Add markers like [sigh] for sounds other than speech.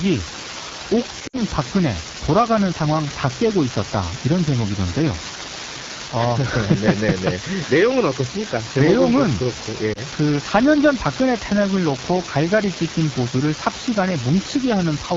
옥중 박근혜 돌아가는 상황 다 꿰고 있었다 이런 제목이던데요. 어. [laughs] 네네네. 내용은 어떻습니까? 내용은 그렇고 예. 그 4년 전 박근혜 탄핵을 놓고 갈갈이 찢긴 보수를 삽시간에 뭉치게 하는